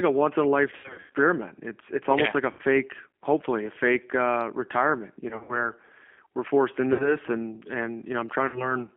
a once in a lifetime experiment. It's it's almost yeah. like a fake, hopefully a fake uh, retirement. You know, where we're forced into this, and and you know I'm trying learn,